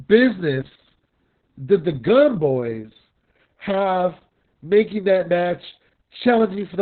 business did the Gunn Boys have making that match, challenging for